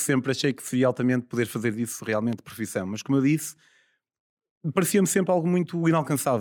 sempre achei que seria altamente poder fazer disso realmente profissão. Mas como eu disse, parecia-me sempre algo muito inalcançável.